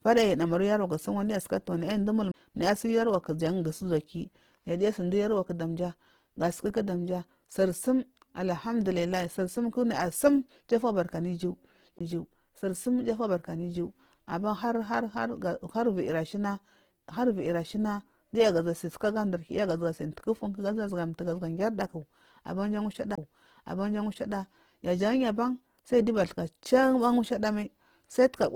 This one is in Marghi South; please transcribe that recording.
Farya yudaumari uyarwasu wanu diya naya mda umudumur naya asi. Yarwa jan diya asi inda uyarwa ku damja ga saku danya seri sumku suri sum iju afubarka alhandalullahi suri sumku naya asum iju afubarka anu iju anu iju aban har har anu viyur ashiya har vayiri ashina diya ga har viyiri ashna umduri kiyi giya asinatu ufun ga giri daka aban ja ngusha jan yuban sayi yiyu bathka chu anu sayi yiyu bathka chu anu ngusha ban mai sayi taga